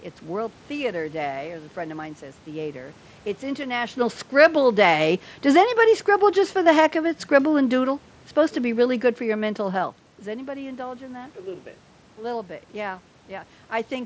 It's World Theater Day, as a friend of mine says, theater. It's International Scribble Day. Does anybody scribble just for the heck of it? Scribble and doodle. It's supposed to be really good for your mental health. Does anybody indulge in that? A little bit. A little bit, yeah. Yeah, I think